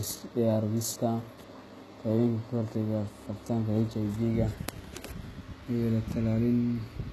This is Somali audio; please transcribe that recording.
ee ARVska daawooyinka ka hortaga faafitaanka HIVga, iyo